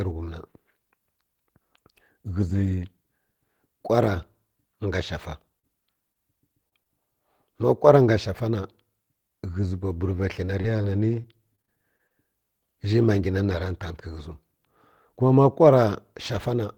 rə ghum ghə zi kwara nga shafa ma kwara nga shafa na ghə zi boburva hi na rə ya na ni zhi ma ngi na ni na ra nta təkə ghə ziw ko ma kwara shafa na